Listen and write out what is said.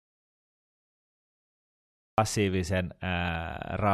passiivisen ä,